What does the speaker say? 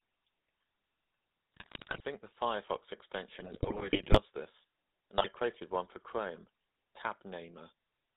I think the Firefox extension already does this, and I created one for Chrome, Tab Namer.